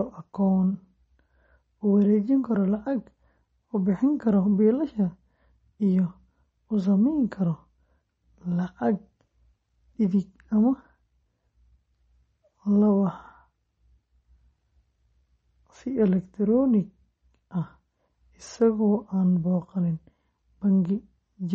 akoon, u wareejin karo lacag, u bixin karo biilasha, iyo u samayn karo lacag dhigid ama la bax si elektaroonik ah isagoo aan booqan bangi